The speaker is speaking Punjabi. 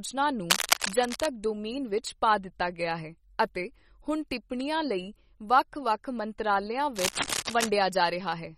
ਯੋਜਨਾ ਨੂੰ ਜਨਤਕ ਡੋਮੇਨ ਵਿੱਚ ਪਾ ਦਿੱਤਾ ਗਿਆ ਹੈ ਅਤੇ ਹੁਣ ਟਿੱਪਣੀਆਂ ਲਈ ਵੱਖ ਵੱਖ ਮੰਤਰਾਲਿਆਂ ਵਿੱਚ ਵੰਡਿਆ ਜਾ ਰਿਹਾ ਹੈ।